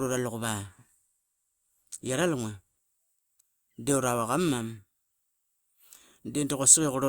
vruraluqap aa I yaralngua de uravak Amani ded daqusik I